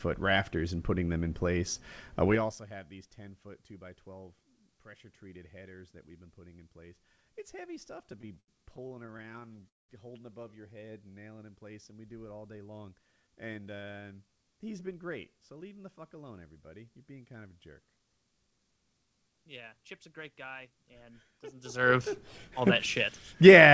foot rafters and putting them in place. Uh, we also have these 10 foot two by 12 pressure treated headers that we've been putting in place. It's heavy stuff to be pulling around and holding above your head and nailing in place, and we do it all day long. And uh, he's been great. So leave him the fuck alone, everybody. You're being kind of a jerk. Yeah, Chip's a great guy and doesn't deserve all that shit. yeah,